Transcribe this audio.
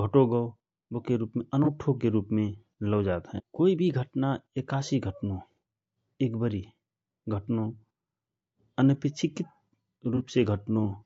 गौबो के अनौठो के रूपमे लैजात हए । कोभि घटना एकासि घटनो एकवरी घटनो अनअपेच्छिक घटनो